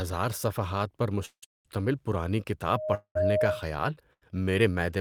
ہزار صفحات پر مشتمل پرانی کتاب پڑھنے کا خیال میرے معدے